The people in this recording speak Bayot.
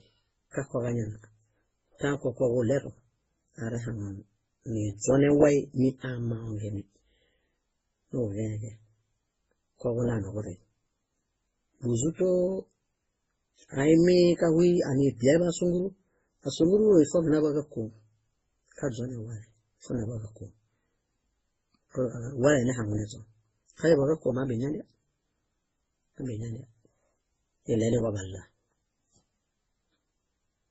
kakoġañana. Tãkokoġuleru, arehaŋun niźone wwa míi aamaongemi. Niġuġẽeġẽ, koġunaa niġurin. Búzutoo, áimiġahuy aibia ásunguru, ásunguruo ífog naḃa ġákoom kaźone wwale, ifog naḃa ġákoom púr ġaɭo wwale nehaŋu neźon. Axaḃa ġákom aaḃiñadia, aaḃiñadia, niɭeniġo balla.